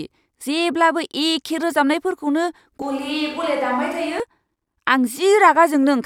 जेब्लाबो एखे रोजाबनायफोरखौनो गले गले दामबाय थायो, आं जि रागा जोंनो